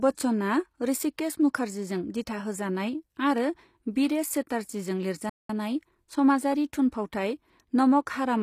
बच्चनआ ऋषिकेश मुखर्जीजों दिथाहोजानाय आरो बीरेश चेटार्जीजों लिरजानाय समाजारि थुनफावथाइ नमक हरामआव